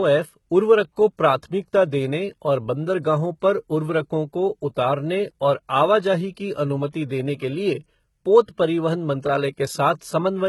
डीओएफ़उर्वरक को प्राथमिकता देने और बंदरगाहों पर उर्वरकों के उतारने और आवाजाही की अनुमति देने के लिए पोत परिवहन मंत्रालय के साथ समन्वय